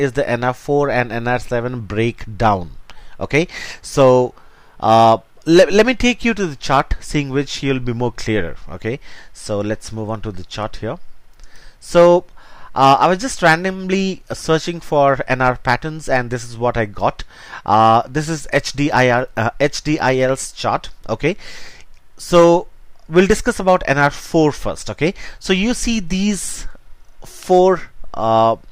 is the NR4 and NR7 breakdown okay so uh, le let me take you to the chart seeing which you'll be more clearer okay so let's move on to the chart here so uh, I was just randomly searching for NR patterns and this is what I got uh, this is HDIR, uh, HDIL's chart okay so we'll discuss about NR4 first okay so you see these four uh,